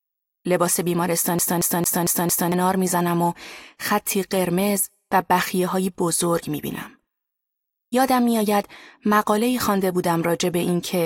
لباس بیمارستانیم کنار میزنم و خطی قرمز و بخیه های بزرگ میبینم. یادم میآید مقاله‌ای خوانده بودم راجع به اینکه